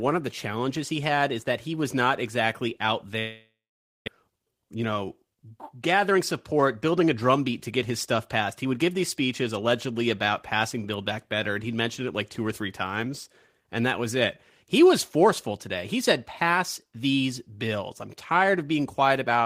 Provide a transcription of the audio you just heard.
one of the challenges he had is that he was not exactly out you know, gathering support, building a drumbeat to get his stuff passed. He would give these speeches allegedly about passing Build Back Better, and he'd mention it like two or three times, and that was it. He was forceful today. He said, pass these bills. I'm tired of being quiet about